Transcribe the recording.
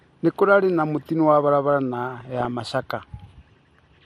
Ni kurari na mutino wa farafara ni ya Masaka.